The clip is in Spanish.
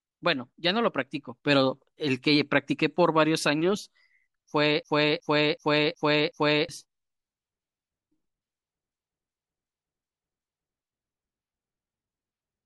bueno, ya no lo practico, pero el que practiqué por varios años fue conoces.